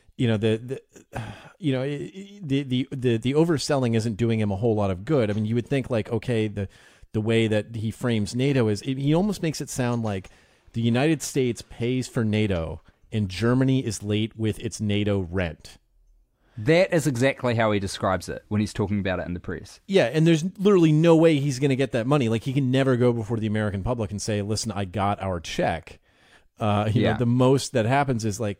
you know the, the you know the, the the the overselling isn't doing him a whole lot of good. I mean, you would think like okay, the the way that he frames NATO is it, he almost makes it sound like the United States pays for NATO and Germany is late with its NATO rent. That is exactly how he describes it when he's talking about it in the press. Yeah, and there's literally no way he's going to get that money. Like he can never go before the American public and say, "Listen, I got our check." Uh, you yeah. know, the most that happens is like